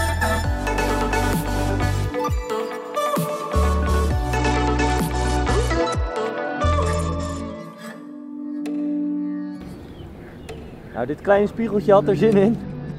Nou, dit kleine spiegeltje had er zin in.